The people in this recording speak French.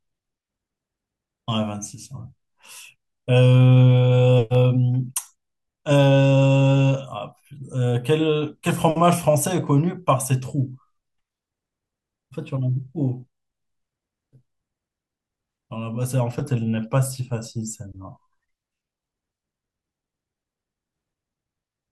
Ouais, 26. Euh, euh, ah, euh, quel, quel fromage français est connu par ses trous? En fait, il y en a beaucoup. Alors là-bas, c'est- En fait, elle n'est pas si facile, celle-là.